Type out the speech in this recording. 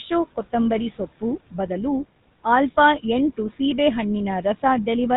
ಕೊತ್ತಂಬರಿ‌ ಸೊಪ್ಪು ಬದಲು ಅಲ್ಫಾ ಎಂಟು ಸೀಬೇಹಣ್ಣಿನ ರಸ ಡೆಲಿವರ್‌